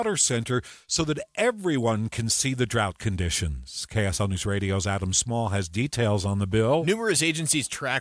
center so that everyone can see the drought conditions. KSL News Radio's Adam Small has details on the bill. Numerous agencies track